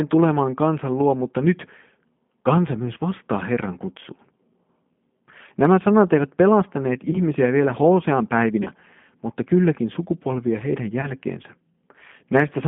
tulemaan kansan luo, mutta nyt kansa myös vastaa Herran kutsuun. Nämä sanat eivät pelastaneet ihmisiä vielä Hosean päivinä, mutta kylläkin sukupolvia heidän jälkeensä – Näistä